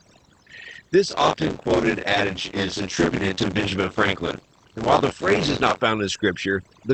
This often quoted adage is attributed to Benjamin Franklin. And while the phrase is not found in scripture, the